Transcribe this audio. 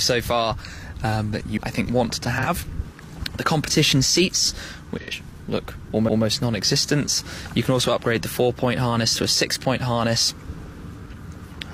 so far um, that you I think want to have. The competition seats which look almost non-existent. You can also upgrade the 4-point harness to a 6-point harness